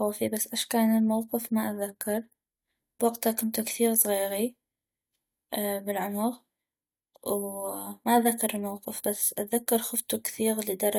خوفي بس اش كان الموقف ما أذكر بوقتا كنتو كثيغ زغيغي بالغمغ و ما اذكر الموقف بس أذكر خفتو كثيغ